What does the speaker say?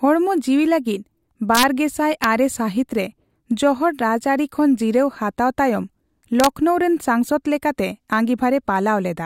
ᱦᱚᱲᱢᱚ ';,ᱡᱤᱣᱤ ᱞᱟᱹᱜᱤᱫ ᱵᱟᱨᱜᱮᱥᱟᱭ ᱟᱨᱮ ᱥᱟᱹᱦᱤᱛ ᱨᱮ ᱡᱚᱦᱚᱲ ᱨᱟᱡᱽᱟᱹᱨᱤ ᱠᱷᱚᱱ ᱡᱤᱨᱟᱹᱣ ᱦᱟᱛᱟᱣ ᱛᱟᱭᱚᱢ ᱞᱚᱠᱷᱱᱳᱣ ᱨᱮᱱ ᱥᱟᱝᱥᱚᱫ ᱞᱮᱠᱟᱛᱮ ᱟᱸᱜᱤᱷᱟᱨ ᱮ ᱯᱟᱞᱟᱣ ᱞᱮᱫᱟ